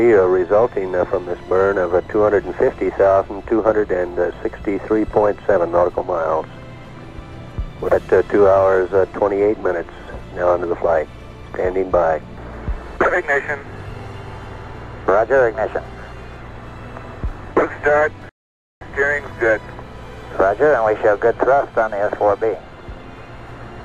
uh, resulting uh, from this burn of uh, 250,263.7 nautical miles. We're at 2 hours 28 minutes now into the flight. Standing by. Ignition. Roger, ignition. Good start, steering's good. Roger, and we show good thrust on the S4B.